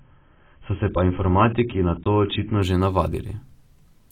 So se pa informatiki na to očitno že navadili.